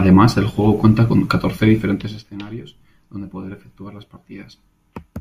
Además, el juego cuenta con catorce diferentes escenarios donde poder efectuar las partidas.